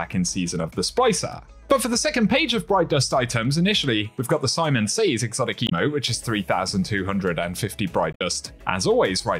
back in Season of the Splicer. But for the second page of Bright Dust items, initially, we've got the Simon Says exotic emote, which is 3,250 Bright Dust, as always, right